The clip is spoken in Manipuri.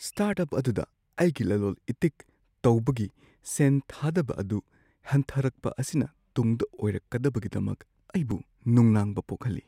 ꯁ꯭ꯇꯥꯔꯠ- ꯑꯞ ꯑꯗꯨꯗ ꯑꯩꯒꯤ ꯂꯂꯣꯜ ꯏꯇꯤꯛ ꯇꯧꯕꯒꯤ ꯁꯦꯟ ꯊꯥꯗꯕ ꯑꯗꯨ ꯍꯟꯊꯔꯛꯄ ꯑꯁꯤꯅ ꯇꯨꯡꯗ ꯑꯣꯏꯔꯛꯀꯗꯕꯒꯤꯗꯃꯛ ꯑꯩꯕꯨ ꯅꯨꯡꯅꯥꯡꯕ ꯄꯣꯛꯍꯜꯂꯤ ꯫